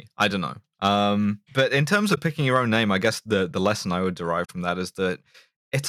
I don't know. Um, but in terms of picking your own name, I guess the the lesson I would derive from that is that it's